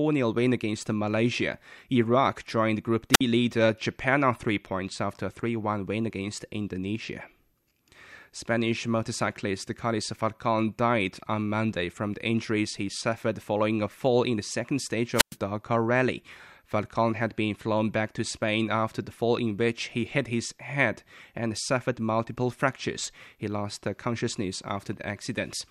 0 win against Malaysia. Iraq joined Group D leader Japan on three points after a 3 1 win against Indonesia. Spanish motorcyclist Carlos Falcon died on Monday from the injuries he suffered following a fall in the second stage Dakar rally. Falcon had been flown back to Spain after the fall in which he hit his head and suffered multiple fractures. He lost uh, consciousness after the accident.